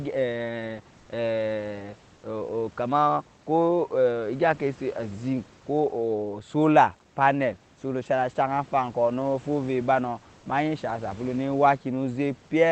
kama kɔ ozinkkɔɔ osolar pannɛl ojkɛ sana shank afankɔɔ noɔ fuba ovɛt ba nɔɔ ma ɛya shang osapulu nɛ waki pis